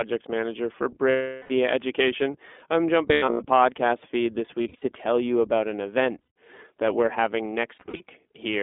Projects Manager for BRIC Media Education. I'm jumping on the podcast feed this week to tell you about an event that we're having next week here